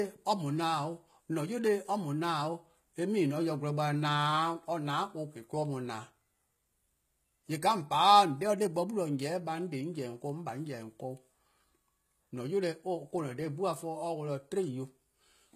or mu :na-dih :na 'da, 'an-a' 'yu 'de, or mu-dih :na 'da, an-a 'yu de-' or mu-dih :na 'da 'o, eh meaning :mor :on ya-or gwlor bo na-' or na-' or-a'a: or mu-dih :na-'. :yee' :ka :on pa 'de or 'de 'bli 'gbu 'de :on :yeh-dih 'de or :baa', 'on :de 'on :yeh-dih on 'weh o, 'on :ba 'on :yeh-dih on 'weh 'o, :an-a' 'yu de-' 'o or-: :dhe-dih dha 'gbu-a for 'i or worlor 'tiei: 'o.